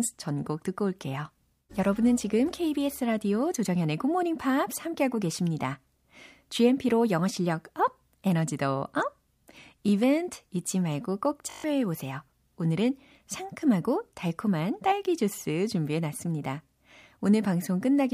전곡 듣고 올게요. 여러분은 지금 KBS 라디오 조정현의 굿모닝 팝 함께하고 계십니다. GMP로 영어 실력 업, 에너지도 업! 이벤트 잊지 말고 꼭 참여해 보세요. 오늘은 상큼하고 달콤한 딸기 주스 준비해 놨습니다. 오늘 방송 끝나기